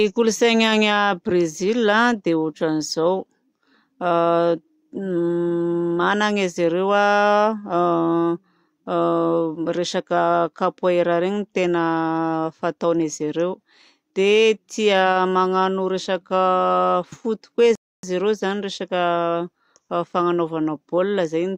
kolontsaina any Brezila dia ohatran'izao manana zareo resaka kapoera reny tena fataon'i zareo dia tia magnano resaka foot koa izy ireo. Zany resaka fagnanaovana baolina zay no